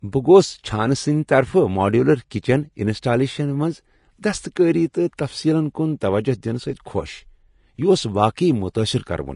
بہٕ گوس چھانہٕ سٕندِ طرفہٕ ماڈیولر کچن انسٹالیشن منٛز دستکٲری تہٕ تفصیلن کن توجہ دنہٕ سۭتۍ خوش۔ یہ اوس واقعی متٲثر کروُن۔